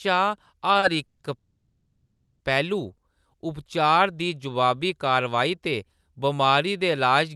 चा हर इक पैह्‌‌लू उपचार दी जवाबी-कारवाई ते बमारी दे ईलाज